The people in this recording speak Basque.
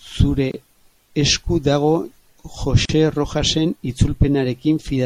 Zure esku dago Joxe Rojasen itzulpenarekin